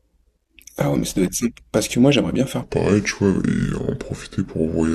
Ah ouais, mais ça doit être simple. Parce que moi, j'aimerais bien faire pareil, tu vois, et en profiter pour